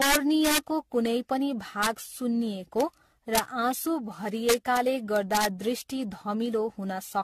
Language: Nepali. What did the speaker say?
कोर्नियाको कुनै पनि भाग सुन्निएको र आँसु भरिएकाले गर्दा दृष्टि धमिलो हुन